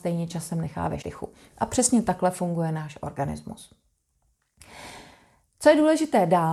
stejně časem nechá ve štychu. A přesně takhle funguje náš organismus. Co je důležité dál,